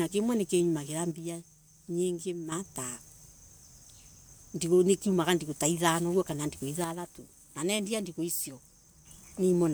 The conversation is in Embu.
kimwe ni kiumaga mbia nyingi ta ithano uguo kana ithathatu na nendia ndigu icio niimonagira